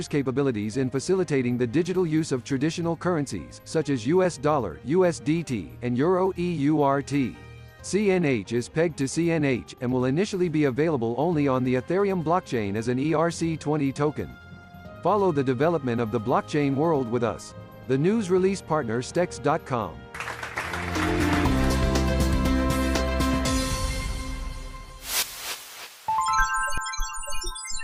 capabilities in facilitating the digital use of traditional currencies such as US dollar, USDT, and euro EURT. CNH is pegged to CNH and will initially be available only on the Ethereum blockchain as an ERC20 token. Follow the development of the blockchain world with us. The news release partner Stex.com.